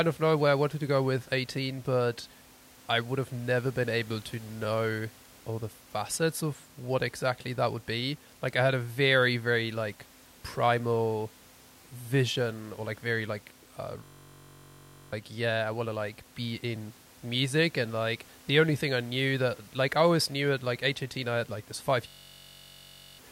of know where I wanted to go with eighteen, but I would have never been able to know all the facets of what exactly that would be. Like I had a very very like primal vision or like very like uh, like, yeah, I want to like be in music and like the only thing I knew that like I always knew at like age 18 I had like this five